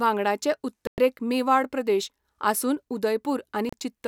वांगडाचे उत्तरेक मेवाड प्रदेश आसून उदयपूर आनी